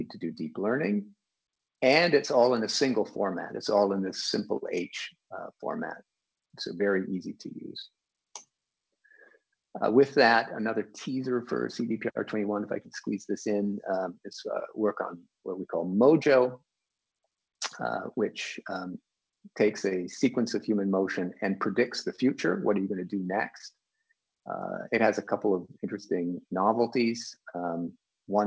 to do deep learning. And it's all in a single format. It's all in this SMPL-H uh, format. So very easy to use. Uh, with that, another teaser for CVPR 21, if I can squeeze this in, um, is uh, work on what we call Mojo, uh, which um, takes a sequence of human motion and predicts the future. What are you going to do next? Uh, it has a couple of interesting novelties. Um, one